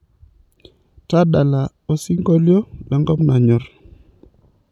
tadala osingolio le nkop nayor